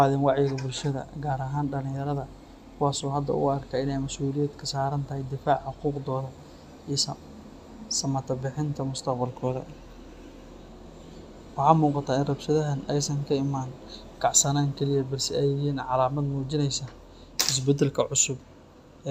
qaadeen wacyiga bulshada gaar ahaan dhalinyarada kuwaas oo hadda u arka in ay masuuliyad ka saaran tahay difaaca xuquuqdooda iyo samatabixinta mustaqbalkooda. Waxaa muuqata in rabshadahan aysan ka imaan kacsanaan kaliya balse ay yihiin calaamad muujinaysa isbeddelka cusub